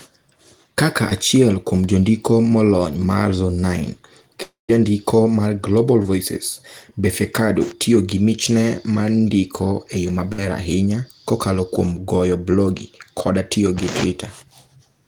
Kaka achiel kuom jondiko molony mar Zone9 jandiko mar Global Voices, Befeqadu tiyo gi michne mar ndiko e yo maber ahinya kokalo kuom goyo blogi koda tiyo gi Twitter.